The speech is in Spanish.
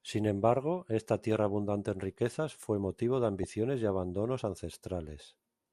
Sin embargo esta tierra abundante en riquezas, fue motivo de ambiciones y abandonos ancestrales.